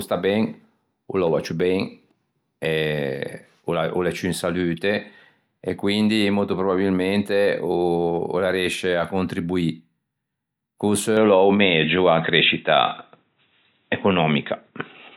stà ben, o loua ciù ben, e o l'à o l'é ciù in salute e quindi molto probabilmente o l'arreisce à contribuî co-o seu lou megio a-a crescita econòmica.